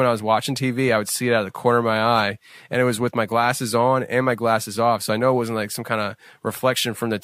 I was watching TV I would see it out of the corner of my eye, and it was with my glasses on and my glasses off. So I know it wasn't like some kind of reflection from the